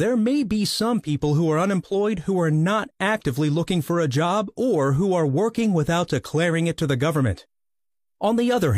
there may be some people who are unemployed who are not actively looking for a job or who are working without declaring it to the government. On the other